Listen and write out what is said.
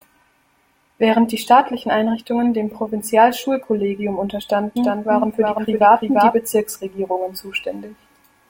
Während die staatlichen Einrichtungen dem Provinzialschulkollegium unterstanden, waren für die privaten die Bezirksregierungen zuständig.